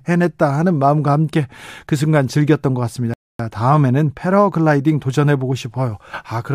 해냈다 하는 마음과 함께 그 순간 즐겼던 것 같습니다. 다음에는 패러글라이딩 도전해보고 싶어요. 아,